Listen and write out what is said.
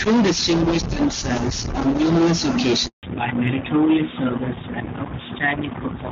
crew distinguished themselves on numerous occasions by meritorious service and outstanding